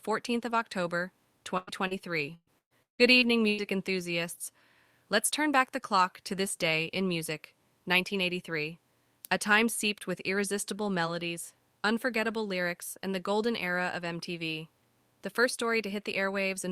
14th of October, 2023. Good evening, music enthusiasts. Let's turn back the clock to this day in music, 1983, a time seeped with irresistible melodies, unforgettable lyrics, and the golden era of MTV. The first story to hit the airwaves